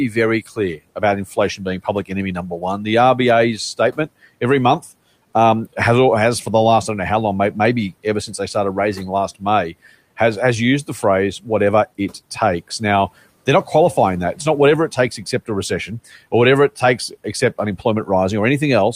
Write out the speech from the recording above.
very clear about inflation being public enemy number one. The RBA's statement every month um, has has for the last I don't know how long, maybe ever since they started raising last May, has has used the phrase "whatever it takes." Now they're not qualifying that. It's not whatever it takes except a recession or whatever it takes except unemployment rising or anything else.